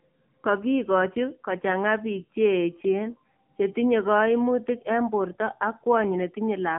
Kokiikochi kochaang�a biik cheecheen, chetinye kaymut eng borto ak kwony netinye